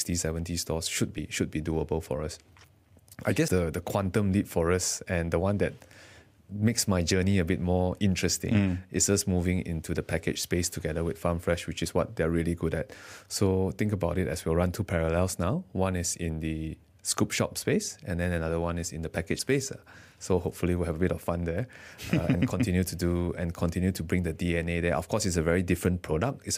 70 stores should be, should be doable for us. I guess the the quantum leap for us and the one that makes my journey a bit more interesting mm. is us moving into the package space together with Farm Fresh, which is what they're really good at. So think about it as we'll run two parallels now. One is in the scoop shop space, and then another one is in the packaged space. Uh, so hopefully we'll have a bit of fun there uh, and continue to do and continue to bring the DNA there. Of course, it's a very different product, it's